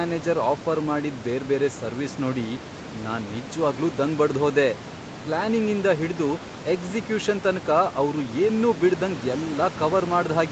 Manager offer ಮಾಡಿದ್ ಬೇರ್ಬೇರೆ service ನೋಡಿ ನಾನ್ ನಿಜ್ವಾಗ್ಲೂ ದಂಗು ಬಡ್ದ್ಹೋದೆ, ಪ್ಲಾನಿಂಗಿಂದ ಹಿಡ್ದು ಎಕ್ಸಿಕ್ಯೂಷನ್ ತನಕ ಅವ್ರು ಏನ್ನೂ ಬಿಡ್ದಂಗ್ ಎಲ್ಲಾ ಕವರ್ ಮಾಡ್ದ್ಹಾಗಿತ್ತು!